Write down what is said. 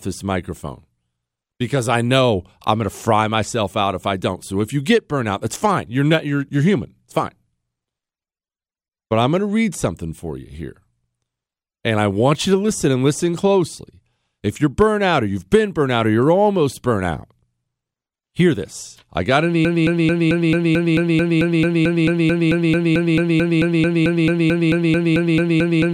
this microphone because I know I'm going to fry myself out if I don't. So if you get burnout, that's fine. You're, not, you're, you're human, it's fine. But I'm going to read something for you here. And I want you to listen and listen closely if you're burnout or you've been burnout or you're almost burnout, hear this. I got an email.